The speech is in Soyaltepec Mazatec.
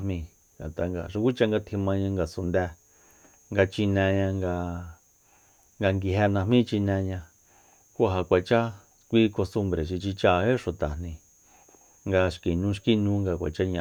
najmíi ngata nga xukucha nga tjimaña ngasundée nga chineña nga- nga nguije najmí chineña kú ja kuacha kui kostumbre xi tsichajají xutajni nga xki nu xki nu nga kuacha